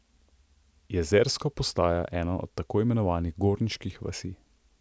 Jezersko postaja ena od tako imenovanih Gorniških vasi.